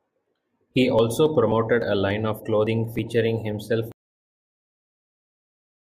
He also promoted a line of clothing featuring himself